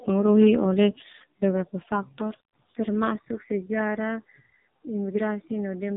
dipengaruhi oleh beberapa faktor, termasuk sejarah, imigrasi, no